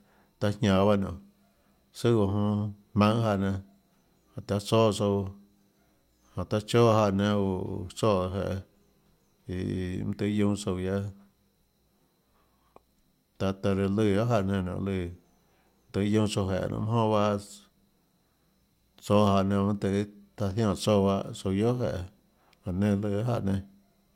taã jianå paâ nonê tsøã oå jonã jmaønå jáhã nénâ jánhå taã tsóâ tsouã jánhå taã chóâ jáhã nénâ uuuå tsoè jeê iiiå mønâ tøhê guionâ tsouã guiaâ taã taã reã lùã guiohà jáhã nénâ nonê lùã tøhê guionâ tsouã jeê nonê mønâ jonà baâss tsóâ jáhã nénâ mønâ tøhê taã zianè tsouã bahâ tsouã guiohà jeê laã nenã lù guiohà jáhã nénâ.